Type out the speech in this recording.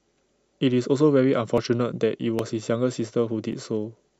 IT is also very unfortunate that IT was his younger sister who did so